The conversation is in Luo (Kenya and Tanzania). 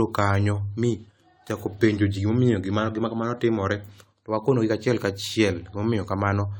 kanyo, mi ochako penjo ji gima omiyo gima kamano timore. To wakono gi kachiel kachiel, gima omiyo kamano